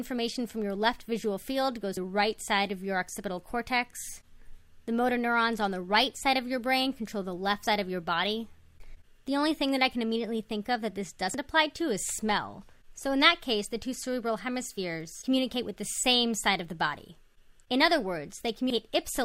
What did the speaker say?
information from your left visual field goes the right side of your occipital cortex. The motor neurons on the right side of your brain control the left side of your body. The only thing that I can immediately think of that this doesn't apply to is smell. So, in that case, the two cerebral hemispheres communicate with the same side of the body. In other words, they communicate